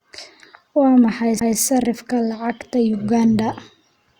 Waa maxay sarifka lacagta Uganda?